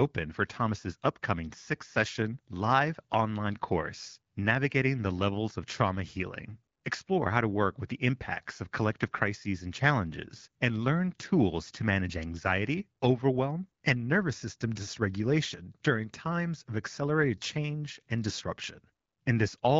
open for Thomas's upcoming six session live online course, Navigating the Levels of Trauma Healing. Explore how to work with the impacts of collective crises and challenges, and learn tools to manage anxiety, overwhelm, and nervous system dysregulation during times of accelerated change and disruption. In this all